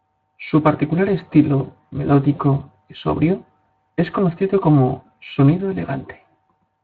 Su particular estilo, melódico y sobrio, es conocido como "Sonido Elegante".